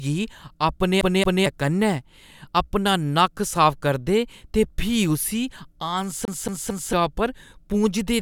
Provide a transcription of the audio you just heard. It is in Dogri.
गी अपने कन्नै अपन नक्क साफ करदे ते फ्ही उस्सी आनसर शीटा पर पूंझदे